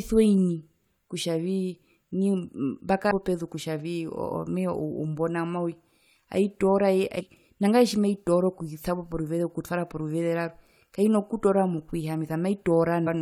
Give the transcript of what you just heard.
oini kutja nai mbakara popezu kutjavii mehee oumbona mauya aitoora ai nangae tjimaitoora okuisapo poruveze okutwara poruveze rwarwe kaina kutoora mokwihamisa maitoora nawa